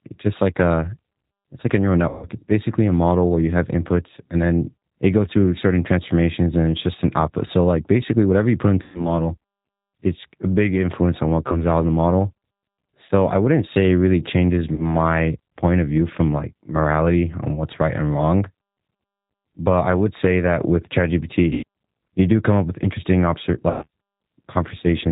it's just like a, it's like a neural network. It's basically a model where you have inputs and then it goes through certain transformations and it's just an output. So like basically whatever you put into model, it's a big influence on what comes out of the model. So I wouldn't say it really changes my point of view from like morality on what's right and wrong. But I would say that with ChatGPT, you do come up with interesting like conversations,